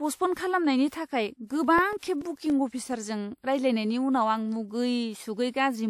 प'स्टप'न खालामनायनि थाखाय गोबांखेब बुकिं अफिसारजों रायज्लायनायनि उनाव आं मुगै सुगै गाज्रि